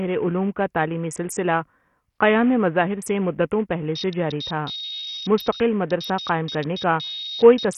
مظاہرعلوم کا تعلیمی سلسلہ قیام مظاہرسے مدتوں پہلے سے جاری تھا مستقل مدرسہ قائم کرنے کا کوئی